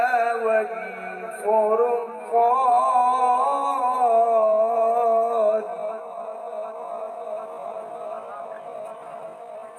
والفرقان